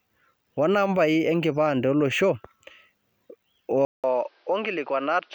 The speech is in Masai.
o nambai enkipande olosho,o nkilikuanata